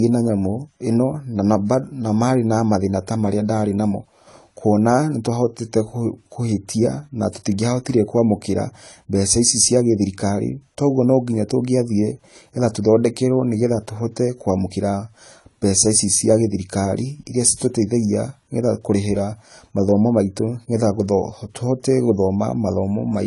na nyamũ ĩno na bado marĩ na mathĩna marĩa ndarĩnamo , kuona nĩtwahotete kũhĩtia na tũtigia hotire kwa mũkĩra mbeca ici ica gĩthirikari, kugwo no nginya tũngĩathire nĩgetha tũthondekerwo ,nĩgetha tũhote kwamũkĩra mbeca ici cia gĩthirikari, iria citũteithagia nĩgetha kũrĩhĩra mathomo maitũ, nĩgetha tũhote gũthoma mathomo ma